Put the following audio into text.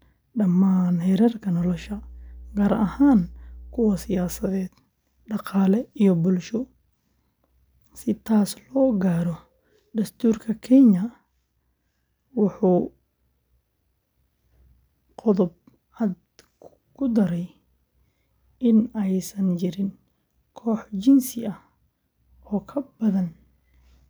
dhammaan heerarka nolosha, gaar ahaan kuwa siyaasadeed, dhaqaale, iyo bulsho. Si taas loo gaaro, dastuurka Kenya ee wuxuu qodob cad ku daray in aysan jirin koox jinsi ah oo ka badan